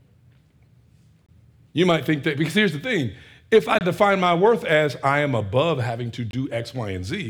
You might think that, because here's the thing if I define my worth as I am above having to do X, Y, and Z,